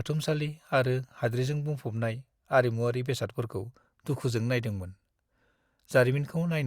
रैखाथुमसालि आरो हाद्रिजों बुंफबनाय आरिमुआरि बेसादफोरखौ दुखुजों नायदोंमोन। जारिमिनखौ नायनो